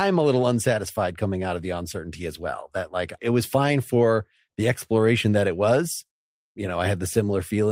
I'm a little unsatisfied coming out of the On Certainty as well. That like it was fine for the exploration that it was. You know, I had the similar feeling,